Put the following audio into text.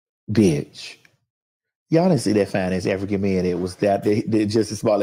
Bitch. Y'all didn't see that finance African man It was that they, Justice just small